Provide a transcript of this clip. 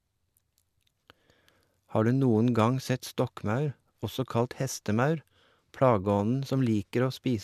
Har du noen gang sett stokkmaur, også kalt hestemaur, plageånden som liker å spise